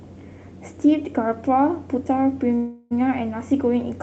Steamed Garoupa Putu Piring and Nasi Goreng